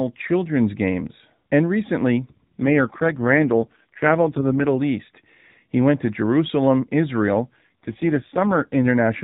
Children's Games. And recently, Mayor Craig Randall traveled to the Middle East. He went to Jerusalem, Israel, to see the Summer International